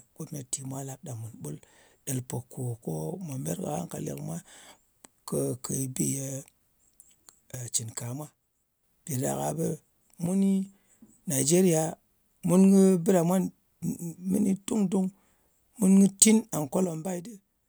gomnati mwa lap ɗa mùn ɓul, ɗel pò kò ko mwa meyer kɨ hangkali kɨ mwa kake bi ye cɨn ka mwa. Mpì ɗa ɗak-a ɓe muni, najeriya, mun kɨ bɨ ɗa mwa dung-dung. Mun kɨ tin and kolombite ɗɨ.